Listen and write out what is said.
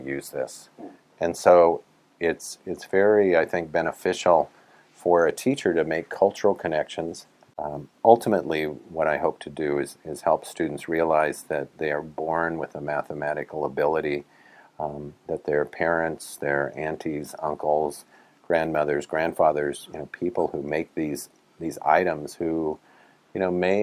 to use this? And so it's it's very I think beneficial for a teacher to make cultural connections. Um, ultimately, what I hope to do is, is help students realize that they are born with a mathematical ability, um, that their parents, their aunties, uncles, grandmothers, grandfathers, you know, people who make these these items who, you know, may